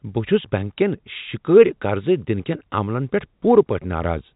بہٕ چھس بیٚنٛک کیٚن شکٲرۍ قرض دنہٕ کیٚن عملن پیٹھ پوٗرٕ پٲٹھۍ ناراض۔